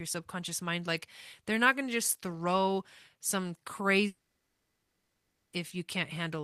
your subconscious mind. Like they're not going to just throw some crazy if you can't handle